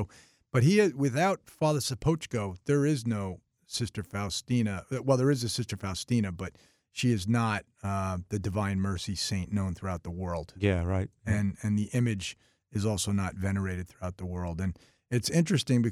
but he uh, without Father Sopocko, there is no Sister Faustina. Uh, well, there is a Sister Faustina, but she is not the Divine Mercy saint known throughout the world. Yeah, right. And and the image is also not venerated throughout the world. And it's interesting